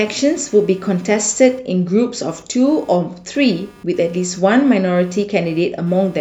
elections would be contested in groups of two or three with at least one minority candidate among